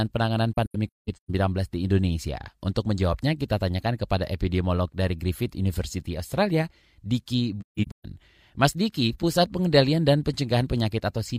penanganan pandemi COVID-19 di Indonesia? Untuk menjawabnya, kita tanyakan kepada epidemiolog dari Griffith University Australia, Diki Budiman. Mas Diki, Pusat Pengendalian dan Pencegahan Penyakit atau